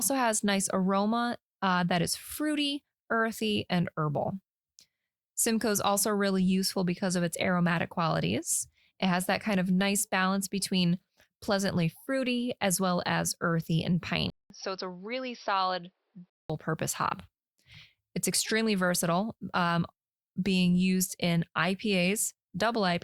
also has nice aroma uh, that is fruity, earthy, and herbal. Simcoe is also really useful because of its aromatic qualities. It has that kind of nice balance between pleasantly fruity as well as earthy and piney. So it's a really solid dual purpose hop. It's extremely versatile, um, being used in IPAs, double